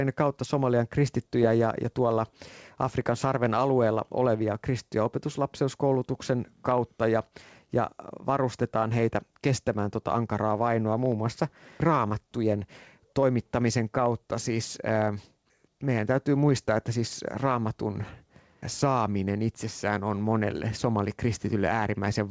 kautta Somalian kristittyjä ja, ja tuolla Afrikan sarven alueella olevia kristittyjä opetuslapseuskoulutuksen kautta ja, ja varustetaan heitä kestämään tuota ankaraa vainoa muun muassa raamattujen toimittamisen kautta. Siis äh, meidän täytyy muistaa, että siis raamatun saaminen itsessään on monelle somalikristitylle äärimmäisen vaikea